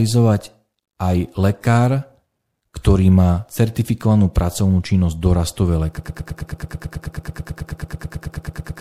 realizovať aj lekár, ktorý má certifikovanú pracovnú činnosť dorastové lekárstvo.